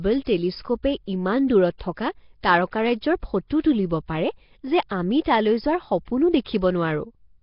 Hubble টেলিস্ক'পে ইমান দূৰত থকা তাৰকাৰাজ্যৰ ফটো তুলিব পাৰে যে আমি তালৈ যোৱাৰ সপোনো দেখিব নোৱাৰো!